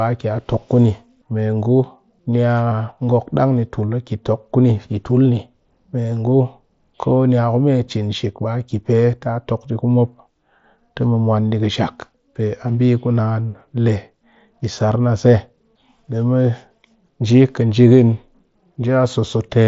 a ke tonk kuni, me ngu niya ngok dang ni tul a kiya tok kuni yi tul me ngu ko niya ku me chin shik ba ke pe ta tok di ku mop pe a mbi ku naan le se sar na se dɨ mu nje kijini nja soso ter